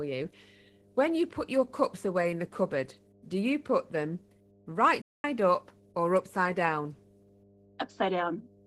you. When you put your cups away in the cupboard, do you put them right side up or upside down? Upside down.